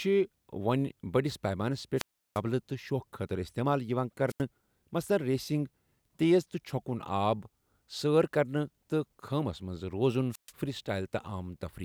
چھِ وۄنہِ بٔڑِس پیمانس پیٚٹھ مُقابلہٕ تہٕ شوخہٕ خٲطرٕ اِستعمال یِوان کرنہٕ، مثلاً ریسِنگ، تیز تہ چھكوٗن آب، سٲر کَرِنہِ تہٕ خٲمَس منٛز روزُن، فِرٛی سٕٹایِل تہٕ عام تفریٖح۔